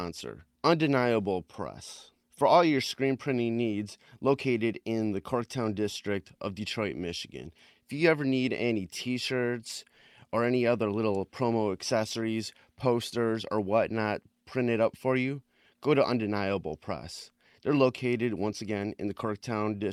sponsor, Undeniable Press. For all your screen printing needs, located in the Corktown district of Detroit, Michigan. If you ever need any t shirts or any other little promo accessories, posters, or whatnot printed up for you, go to Undeniable Press. They're located once again in the Corktown